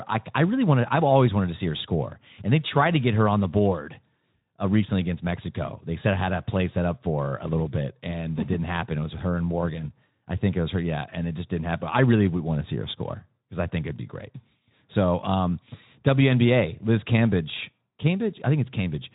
I, I really wanted, I've always wanted to see her score. And they tried to get her on the board uh, recently against Mexico. They said I had a play set up for a little bit, and that didn't happen. It was her and Morgan, I think it was her. Yeah, and it just didn't happen. I really would want to see her score because I think it'd be great. So um, WNBA, Liz Cambridge, Cambridge, I think it's Cambridge,